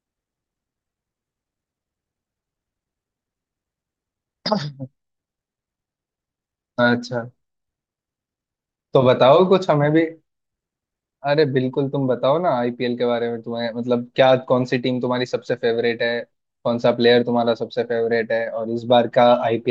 अच्छा तो बताओ कुछ हमें भी अरे बिल्कुल तुम बताओ ना आईपीएल के बारे में तुम्हें मतलब क्या कौन सी टीम तुम्हारी सबसे फेवरेट है कौन सा प्लेयर तुम्हारा सबसे फेवरेट है और इस बार का आईपीएल